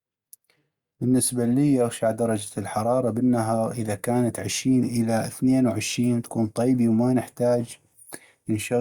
بالنسبة اللي اغشع درجة الحرارة بالنهاغ اذا كانت عشين إلى اثنين وعشين تكون طيبي وما نحتاج نشغل